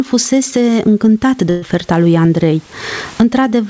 fusese încântat de oferta lui Andrei. Într-adevăr,